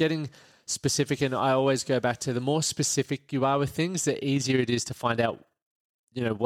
getting specific, and I always go back to the more specific you are with things, the easier it is to find out, you know, what